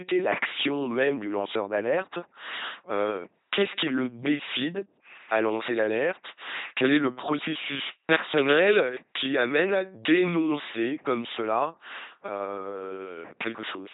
l'action même du lanceur d'alerte, qu'est-ce qui le décide à lancer l'alerte Quel est le processus personnel qui amène à dénoncer comme cela euh, quelque chose